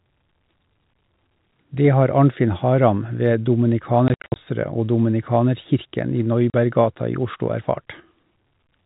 Det har Arnfinn Haram ved dominikanerklosteret og dominikanerkirken i Neuberggata i Oslo erfart.